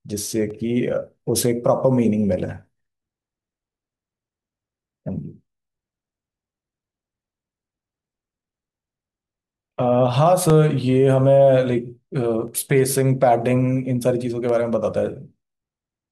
जिससे कि अ, उसे एक प्रॉपर मीनिंग मिले हाँ जी। अ, हाँ सर ये हमें लाइक स्पेसिंग पैडिंग इन सारी चीज़ों के बारे में बताता है